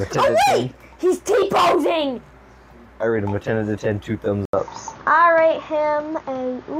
a 10 oh, wait! 10. He's T-posing! I rate him a 10 out of 10, two thumbs ups. I rate him a,